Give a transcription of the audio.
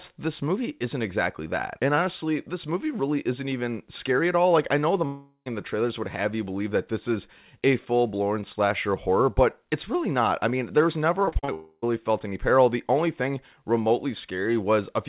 this movie isn't exactly that. And honestly, this movie really isn't even scary at all. Like, I know the and the trailers would have you believe that this is a full blown slasher horror, but it's really not. I mean, there was never a point really felt any peril. The only thing remotely scary was a few